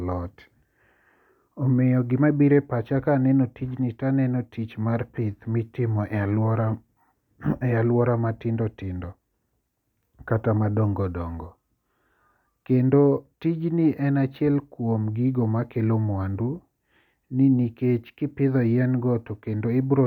omiyo gima biro e pacha aneno tijni en to aneno tich mar pith mitimo e aluora matindo tindo kata madongo dongo. Kendo tijni en achiel kuom gigo makelo mwandu nikech kipidho yien go to kaendo ib iro